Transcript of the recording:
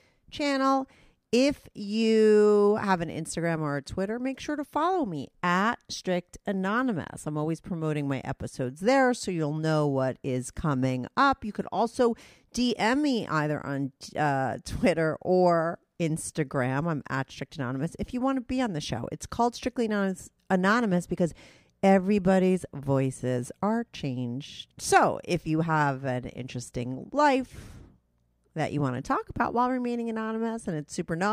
channel if you have an Instagram or a Twitter, make sure to follow me at Strict Anonymous. I'm always promoting my episodes there so you'll know what is coming up. You could also DM me either on uh, Twitter or Instagram. I'm at Strict Anonymous. If you want to be on the show, it's called Strictly Anonymous, Anonymous because everybody's voices are changed. So if you have an interesting life, that you want to talk about while remaining anonymous and it's super